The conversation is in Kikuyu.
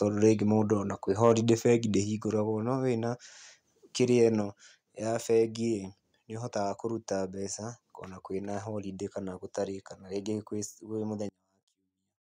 tondũ ona kũĩ holiday bengi ndĩhingũragwo, no wĩna kĩrĩa ĩno ya bengi-rĩ, nĩũhotaga kũruta mbeca ona kwĩna holiday ona gũtarĩ, kana rĩngĩ kwĩ mũthenya wa kiumia.